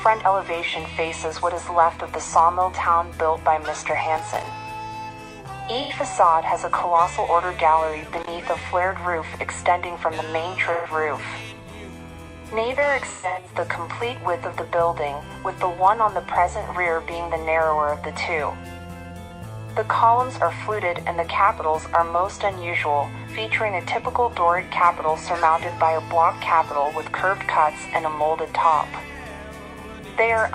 front elevation faces what is left of the sawmill town built by Mr. Hanson. Each facade has a colossal order gallery beneath a flared roof extending from the main hipped roof. Navier extends the complete width of the building, with the one on the present rear being the narrower of the two. The columns are fluted and the capitals are most unusual, featuring a typical Doric capital surmounted by a block capital with curved cuts and a molded top. They are